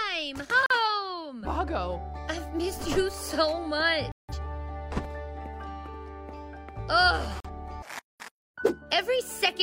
I'm home! Bago! I've missed you so much. Ugh! Every second